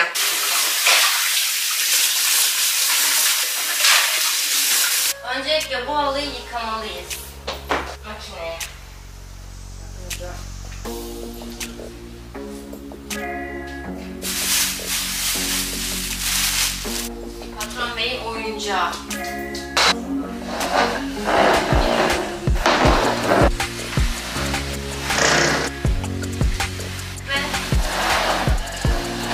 Öncelikle bu halıyı yıkamalıyız. Makineye. Patron Bey oyuncağı.